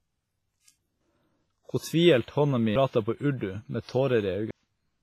Ho tviheldt handa mi prata på urdu, med tårer i auga.